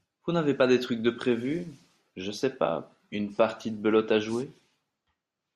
Vous n’avez pas des trucs de prévu, je sais pas, une partie de belote à jouer ?